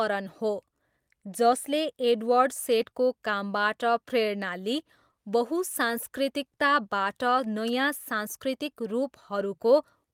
हो, जसले एडवर्ड सेडको कामबाट प्रेरणा लिई, बहुसांस्कृतिकताबाट नयाँ सांस्कृतिक रूपहरूको